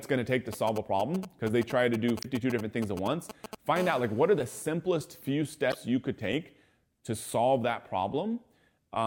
it's going to take to solve a problem because they try to do 52 different things at once. Find out like what are the simplest few steps you could take to solve that problem,